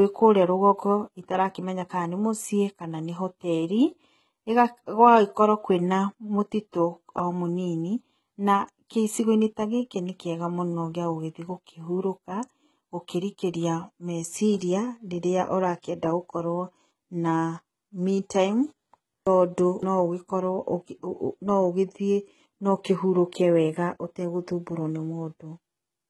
wĩkũrĩa rũgongo itarakĩmenya kana nĩ mũciĩ kana nĩ hoteri. Gũgagĩkorwo kwĩna mũtitũ o mũnini na gĩcigo-inĩ ta gĩkĩ nĩkĩega mũno gĩagũthiĩ gũkĩhurũka gũkĩrikĩria meciria rĩrĩa ũrakĩenda gũkorwo na me time tondũ noũgĩkorwo, noũgĩthiĩ ũkĩhurũke wega ũtegũthumbũrwo nĩ mũndũ.